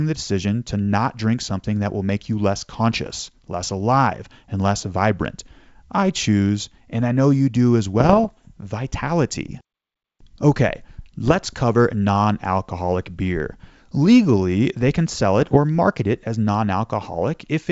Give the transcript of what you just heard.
the decision to not drink something that will make you less conscious, less alive, and less vibrant. I choose, and I know you do as well, vitality. Okay, let's cover non alcoholic beer. Legally, they can sell it or market it as non alcoholic if